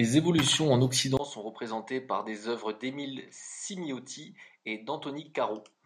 Les évolutions en Occident sont représentées par des œuvres d’Emil Cimiotti et d’Anthony Caro.